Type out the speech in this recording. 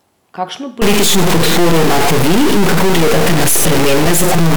Kakšno politično podporo imate vi in kako gledate na spremembe zakonodaje?